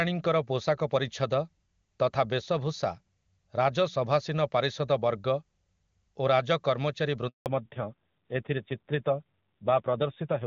ରାଜାରାଣୀଙ୍କର ପୋଷାକ ପରିଚ୍ଛଦ ତଥା ବେଶଭୂଷା ରାଜସଭାସୀନ ପାରିଷଦ ବର୍ଗ ଓ ରାଜ କର୍ମଚାରୀ ବୃନ୍ଦ ମଧ୍ୟ ଏଥିରେ ଚିତ୍ରିତ ବା ପ୍ରଦର୍ଶିତ